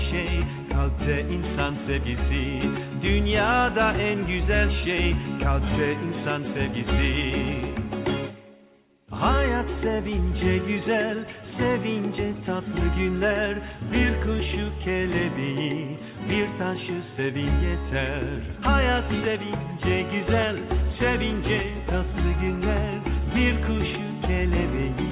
şey Kalpte insan sevgisi Dünyada en güzel şey Kalpte insan sevgisi Hayat sevince güzel, sevince tatlı günler Bir kuşu kelebeği, bir taşı sevin yeter Hayat sevince görünce güzel Sevince tatlı günler Bir kuşu kelebeği